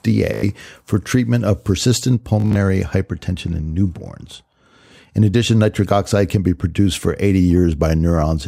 FDA for treatment of persistent pulmonary hypertension in newborns. In addition, nitric oxide can be produced for 80 years by neurons